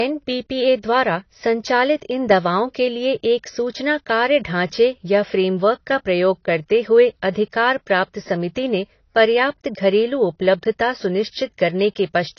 N P P A द्वारा संचालित इन दवाओं के लिए एक सूचना कार्य ढांचे या फ़्रेमवर्क का प्रयोग करते हुए अधिकार प्राप्त समिति ने पर्याप्त घरेलू उपलब्धता सुनिश्चित करने के